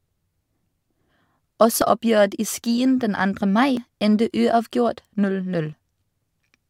Også oppgjøret i Skien den 2. mai endte uavgjort, 0-0.